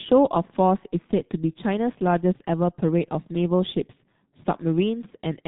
show of force is said to be China's largest ever parade of naval ships submarines and